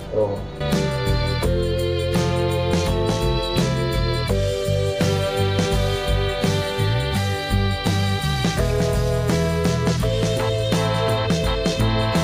tuh